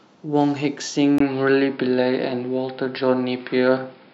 Wong Heck Sing Murali Pillai and Walter John Napier